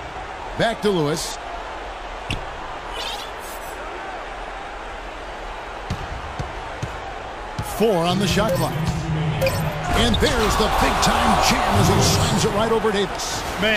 Back to Lewis. Four on the shot clock. And there's the big-time jam as he slams it right over Davis. Man,